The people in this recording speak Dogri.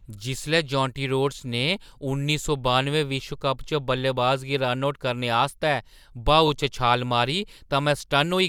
जिसलै जोंटी रोड्स ने उन्नी सौ बानुएं विश्व कप च बल्लेबाज गी रन आउट करने आस्तै ब्हाऊ च छाल मारी तां में सटन्न होई